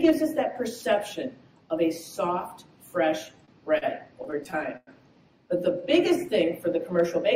gives us that perception of a soft, fresh bread over time. But the biggest thing for the commercial